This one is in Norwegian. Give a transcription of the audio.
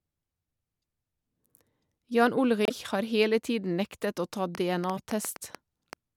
Jan Ullrich har hele tiden nektet å ta DNA-test.